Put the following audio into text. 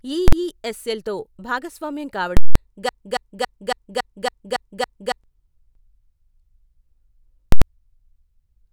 EESL తో భాగస్వామ్యం కావడం